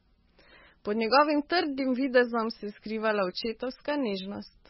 Pod njegovim trdim videzom se je skrivala očetovska nežnost.